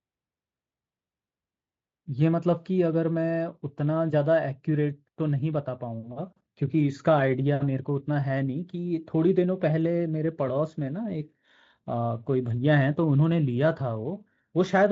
ये मतलब कि अगर मैं उतना ज़्यादा एक्यूरेट तो नहीं बता पाऊंगा क्योंकि इसका आइडिया मेरे को उतना है नहीं कि थोड़ी दिनों पहले मेरे पड़ोस में ना एक आ, कोई भैया हैं तो उन्होंने लिया था वो वो शायद